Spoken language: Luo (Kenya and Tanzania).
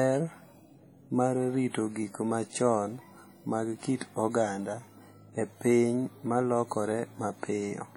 ber mar rito gik machon mag kit oganda e piny ma lokore mapiyo.